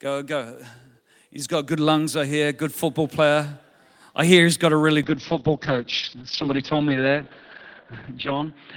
Go, go. He's got good lungs, I hear, good football player. I hear he's got a really good football coach. Somebody told me that. John,